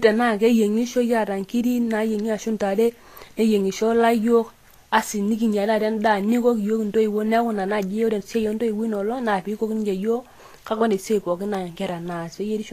tenaa keyieng'ishoi aat nkiri naaying'i anaa ntare neyieng'isho layiok. asi nikinyia taata edaa. nikok iyioook intoiwuo neeku ina naaji, ore siai oo ntoiwuo ino olong' naa pee eikok ninche iyiook. kake ore esiai pooki naa nkera naas. keyierisho